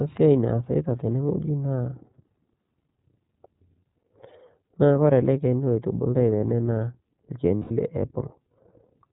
siai naasaita tene naa Kore alee keni loitubulutai tenee naa lkeni Le apple